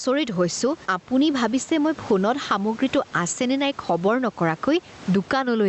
আচৰিত হৈছোঁ আপুনি ভাবিছে মই ফোনত সামগ্ৰীটো আছেনে নাই খবৰ নকৰাকৈ দোকানলৈ